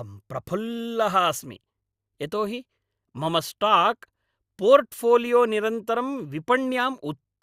प्रफुल्लः अस्मि यतो हि मम स्टाक् पोर्ट्फ़ोलियो निरन्तरं विपण्याम् उत्तमं